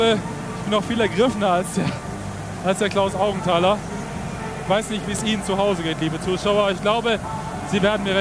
ich bin noch viel ergriffener als der, als der Klaus Augenthaler. Ich weiß nicht, wie es Ihnen zu Hause geht, liebe Zuschauer. Ich glaube, Sie werden mir